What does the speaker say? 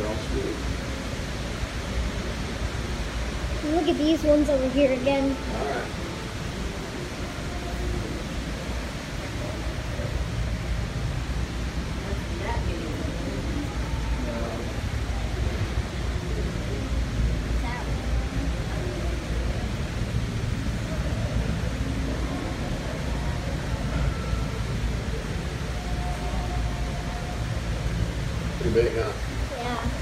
They're all screwed look at these ones over here again. big, huh?